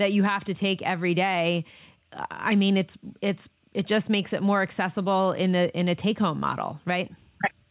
that you have to take every day, I mean, it's it's it just makes it more accessible in the in a take home model, right?